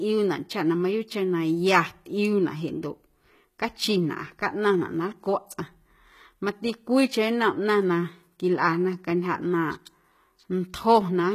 nntꞌiuunaꞌ chaꞌ na mayuuꞌcheⁿ na ya tꞌiuunaꞌ jeꞌ ndoꞌ cachinaꞌ ndoꞌ caꞌnaⁿnaꞌ na nlcwaꞌ tsꞌaⁿ. Mati cwiicheⁿ nnom ꞌnaⁿ na quilꞌana cantyja ꞌnaaⁿꞌ ntjom na